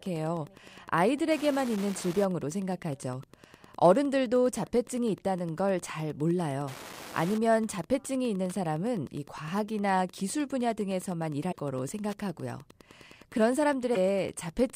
생각해요. 아이들에게만 있는 질병으로 생각하죠. 어른들도 자폐증이 있다는 걸 잘 몰라요. 아니면 자폐증이 있는 사람은 이 과학이나 기술 분야 등에서만 일할 거로 생각하고요. 그런 사람들에게 자폐증이